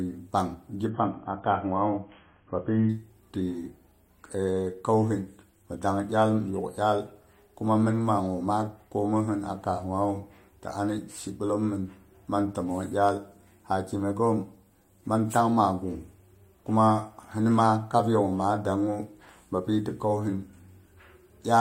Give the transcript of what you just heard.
sintun gi pang a kaasgwawu bapi ti eh kausin mhi dang iyal mhi yugh iyal kuma mi magu ma kum mosin a kaas gwawu ti ani shi ɓellom mhim man timong iyal hakimai ghom man tang ma gung kuma hin ma kab ye gu ma dang uh bapi ti kauhin iyal